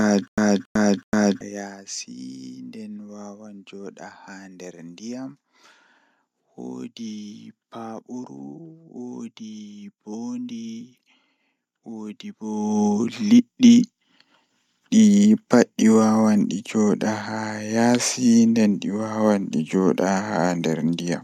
E njaatigi maɓɓe e no waɗi ko jooɗaade ngoodaaɗi, kono ngoodi heen walla jogii cuɗii, hitaan tawii ndon waɗi ngooru ngam haɓɓude ngelnaange e nder yeeso. Si tawii ngoodi waɗaa roƴɓe kanko e waɗde waɗitugol goonga, ko maa ngoodi ɓuri jooni walla waɗtu jogiraa goonga. Konngol fawru e ɗo doole jooɗa ko si maƴii ngoodi goɗɗe nguurndal.